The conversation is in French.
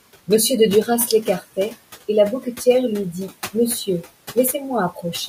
Monsieur de Duras l'écartait, et la bouquetière lui dit : «Monsieur, laissez-moi approcher.